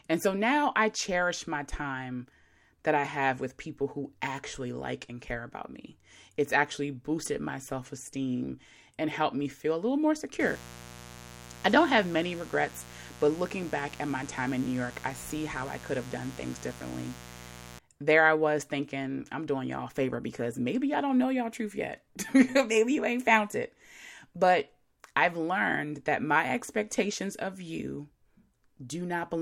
And so now I cherish my time that I have with people who actually like and care about me. It's actually boosted my self esteem and helped me feel a little more secure. I don't have many regrets, but looking back at my time in New York, I see how I could have done things differently. There I was thinking, I'm doing y'all a favor because maybe I don't know y'all truth yet. maybe you ain't found it. But I've learned that my expectations of you do not